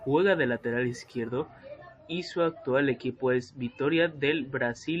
Juega de lateral izquierdo y su actual equipo es Vitória del